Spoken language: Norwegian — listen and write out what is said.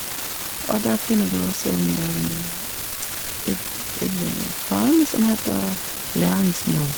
Og der finner du også en et en fane som heter læringsmål.